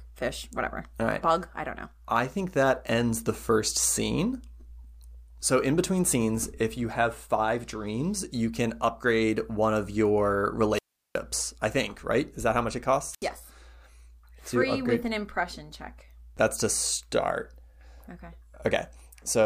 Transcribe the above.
fish, whatever. All right. Bug, I don't know. I think that ends the first scene. So, in between scenes, if you have five dreams, you can upgrade one of your relationships, I think, right? Is that how much it costs? Yes. Free with an impression check. That's to start. Okay. Okay. So,